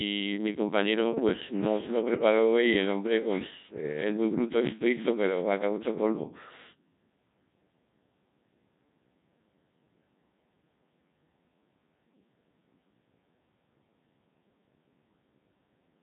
y mi compañero pues no se lo preparó y el hombre pues eh, es muy bruto y lo hizo, pero acabó hecho polvo.